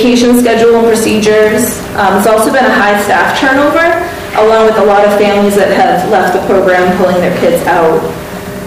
vacation schedule and procedures. Um, it's also been a high staff turnover, along with a lot of families that have left the program pulling their kids out.